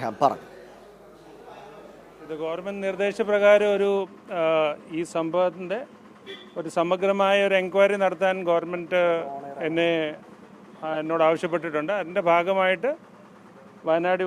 Abraham പറഞ്ഞു ഇത് government നിർദ്ദേശപ്രകാരം ഒരു ഈ സംഭവത്തിൻ്റെ ഒരു സമഗ്രമായ ഒരു എൻക്വയറി നടത്താൻ ഗവൺമെൻറ് എന്നെ എന്നോട് ആവശ്യപ്പെട്ടിട്ടുണ്ട് അതിൻ്റെ ഭാഗമായിട്ട് വയനാട്